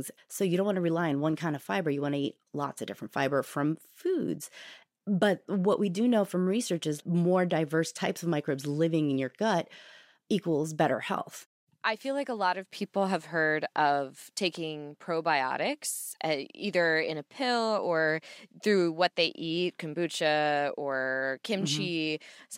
So you don't want to rely on one kind of fiber. You want to eat lots of different fiber from foods. But what we do know from research is more diverse types of microbes living in your gut equals better health. I feel like a lot of people have heard of taking probiotics, uh, either in a pill or through what they eat, kombucha or kimchi, mm-hmm.